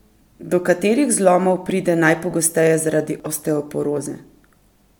Do katerih zlomov pride najpogosteje zaradi osteoporoze?